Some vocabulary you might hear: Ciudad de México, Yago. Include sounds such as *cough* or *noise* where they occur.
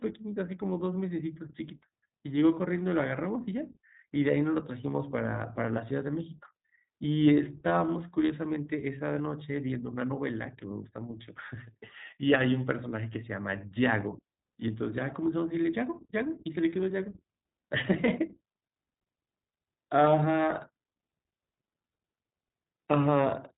pequeñito, así como dos mesecitos, chiquito, y llegó corriendo, lo agarramos y ya y de ahí nos lo trajimos para, para la Ciudad de México. Y estábamos curiosamente esa noche viendo una novela que me gusta mucho *laughs* y hay un personaje que se llama Yago. Y entonces ya comenzamos a decirle Yago, Yago, y se le quedó Yago. *laughs* Ajá, ajá.